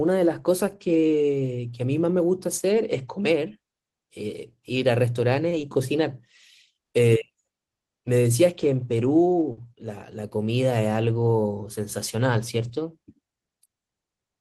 una de las cosas que, que a mí más me gusta hacer es comer, eh, ir a restaurantes y cocinar. Eh, me decías que en Perú la, la comida es algo sensacional, ¿cierto?